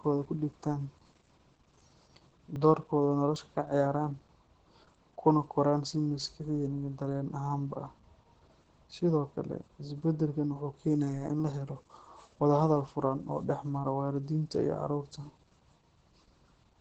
ku dhiibtaan, doorkooda nolosha ka ciyaaraan, kuna koraan si maskaxiyan iyo dareen ahaanba ah. Sidoo kale, isbeddelkan wuxuu keenayaa in la helo wada hadal furan oo dhex mara waalidiinta iyo carruurta,